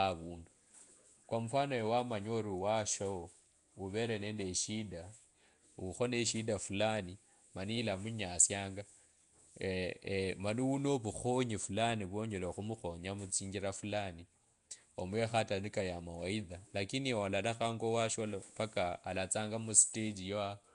avundu kwa mfano ewe wamanya ori owasho wovele nende eshida wukho ne shida fulani mani yilamunyesianga ee mani wunovukhonyi vwonyela khumukhonya mutsinjira fulani owekho hata nikali amawaidha lakini olalakhanga owasho vaka alatsanga mustajiyw